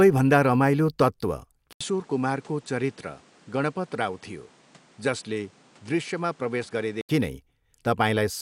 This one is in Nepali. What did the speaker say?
सबैभन्दा रमाइलो तत्त्व किशोर कुमारको चरित्र, गणपत राव थियो, जसले दृश्यमा प्रवेश गरेदेखि नै तपाईँलाई